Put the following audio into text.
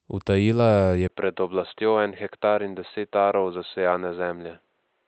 Utajila je pred oblastjo en hektar in deset arov zasejane zemlje.